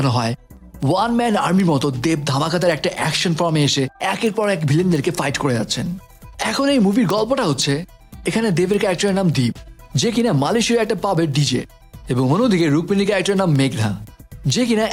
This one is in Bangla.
হয় ওয়ান ম্যান আর্মির মতো দেব ধামাকাতার একটা অ্যাকশন ফর্মে এসে একের পর এক ভিলেনদেরকে ফাইট করে যাচ্ছেন এখন এই মুভির গল্পটা হচ্ছে এখানে দেবের ক্যারেক্টারের নাম দীপ যে কিনা মালয়েশিয়ার একটা পাবে ডিজে এবং অন্যদিকে রুক্মিণী ক্যারেক্টারের নাম মেঘনা যে কিনা